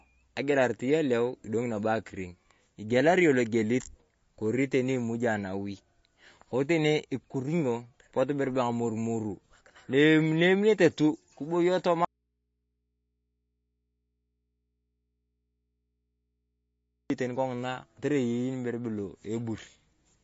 agelarit yong eleu, idong’i nabo akiring. Igilari yong logilit kori teni imuji anawi, teni ikuring’o potuu ibere bee ng’amorumoru. Eeeh emin minute tu emam tani kong'ina kotere eyei ibere bee ng’ibur.